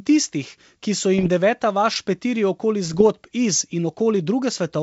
tistih, ki so jim deveta vas špetiri okoli zgodb iz in okoli druge svetovne